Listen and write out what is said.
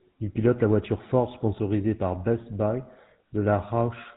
Il pilote la voiture Ford sponsorisée par Best Buy de la Roush